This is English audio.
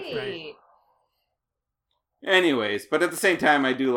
right. Anyways, but at the same time, I do